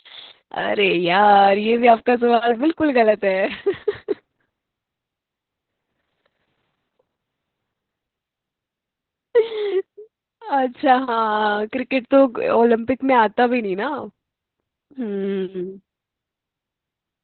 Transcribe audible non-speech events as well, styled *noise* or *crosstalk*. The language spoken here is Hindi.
अरे यार ये भी आपका सवाल बिल्कुल गलत है *laughs* अच्छा हाँ क्रिकेट तो ओलंपिक में आता भी नहीं ना हम्म